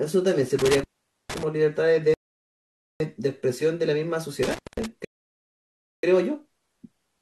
Eso también se como libertad de, de de expresión de la misma sociedad, Creo yo.